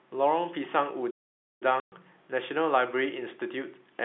Lorong Pisang Udang National Library Institute